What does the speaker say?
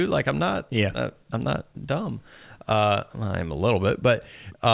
Like I'm not. Yeah. Uh, I'm not dumb. Uh, I'm a little bit, but